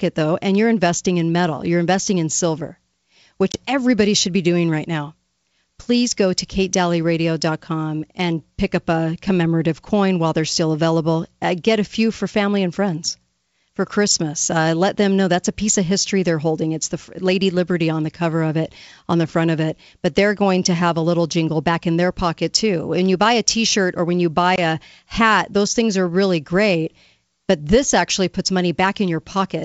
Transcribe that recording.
though, and you're investing in metal, you're investing in silver, which everybody should be doing right now. Please go to katedalleyradio.com and pick up a commemorative coin while they're still available. Uh, get a few for family and friends for Christmas. Uh, let them know that's a piece of history they're holding. It's the Lady Liberty on the cover of it, on the front of it. But they're going to have a little jingle back in their pocket too. When you buy a t shirt or when you buy a hat, those things are really great. But this actually puts money back in your pocket.